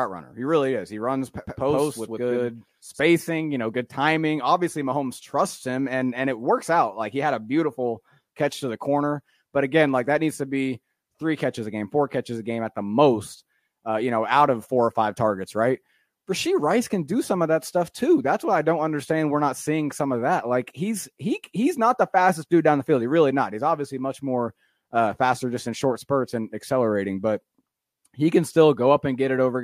route runner he really is he runs p- posts with good spacing you know good timing obviously Mahomes trusts him and and it works out like he had a beautiful catch to the corner but again like that needs to be three catches a game four catches a game at the most uh, you know out of four or five targets right Rashee Rice can do some of that stuff too. That's what I don't understand. We're not seeing some of that. Like he's he he's not the fastest dude down the field. He really not. He's obviously much more uh, faster just in short spurts and accelerating, but he can still go up and get it over